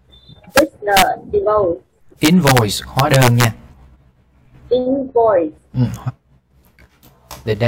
with the invoice. Invoice, hóa đơn nha. Invoice. Ừ, hóa The